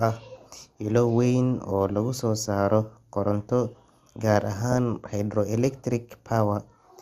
ah ilo weyn oo lagu soo saaro koronto gaar ahaan hydroelectric power.